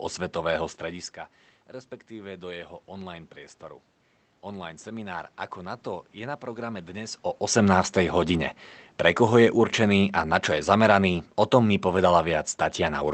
osvetového strediska, respektíve do jeho online priestoru. Online seminár Ako na to je na programe dnes o 18. hodine. Pre koho je určený a na čo je zameraný, o tom mi povedala viac Tatiana